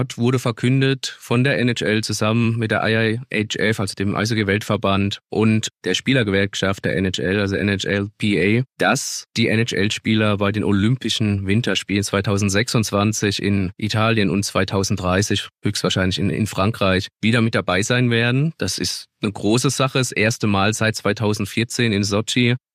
wurde verkündet von der NHL zusammen mit der IIHF, also dem Eishockey-Weltverband und der Spielergewerkschaft der NHL, also NHL-PA, dass die NHL-Spieler bei den Olympischen Winterspielen 2026 in Italien und 2030 u höchstwahrscheinlich in, in Frankreich wieder mit dabei sein werden. Das ist eine große Sache. Das erste Mal seit 2014 in Sochi